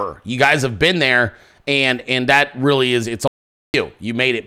You guys have been there, and and that really is it's you. You made it